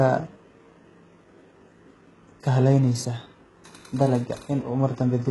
kahaleneysa dalaga inii oo mardambe dib